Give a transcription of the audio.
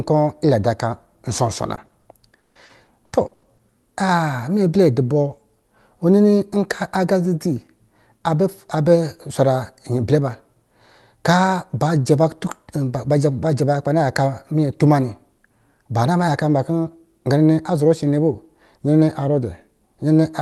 kɔ̄ ba da oka nsɔ-nsɔ na to ah minyɛ blɛ dɔ bɔ, wɔ ninkɔ agā dzi-dzi abɛ swarɔ blɛ bakaa ba jɛba kɔ̄ ba na yaka minyɛ tuma nnɛ ba na ma yakaa ba kɔ̄ gannɛ azɔrɔ nsɔ̄ nyɛ mo, nyɛ azɔrɔ dɛ, nyɛ nnɛ a